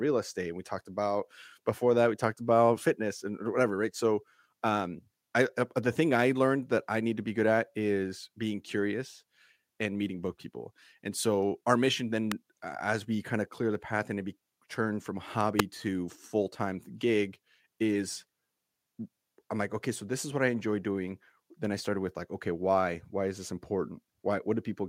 real estate and we talked about before that we talked about fitness and whatever right so um i uh, uh, the thing i learned that i need to be good at is being curious and meeting book people and so our mission then as we kind of clear the path and it be, turn from hobby to full time gig is I'm like, okay, so this is what I enjoy doing. Then I started with like, okay, why? Why is this important? Why? What do people